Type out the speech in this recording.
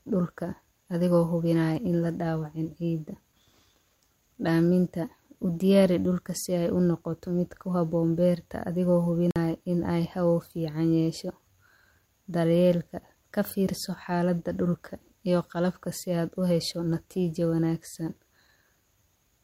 dhulka adigoo hubinayo in la dhaawacin iida. Dhaaminta u diyaari dhulka si ay u noqoto mid ku habboon beerta adigoo hubinayo in ay how fiicanyeesho. Daryeellika. Ka fiirso xaaladda dhulka iyo qallafka si aad u hesho natiijo wanaagsan.